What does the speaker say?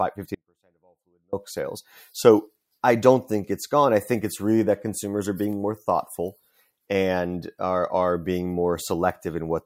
5, 15% milk sales so i don't think it's gone i think it's really that consumers are being more thoughtful and are are being more selective in what